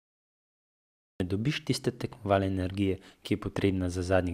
ne dobiš tiste tekmovalne energije, ki je potrebna za zadnjih